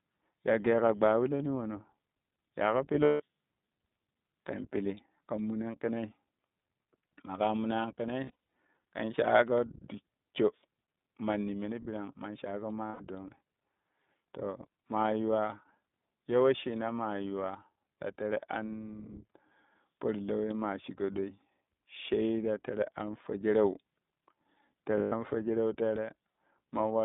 ya gee ka gbawuleni wono yaƙo pilu kɛn pili kɛn minin kinei maƙa minan kinei kɛn shago dussho manni meni ɓirang man shago maan doongi to ma yuwaa ye wesshina maa yuwa ta tɛrɛ an parlau ye ma shigo ɗoi shee ta tɛrɛ an fwejereu tɛrɛ an fwejereu teer man waru